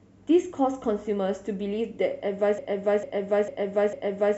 this caused consumers to believe that advisers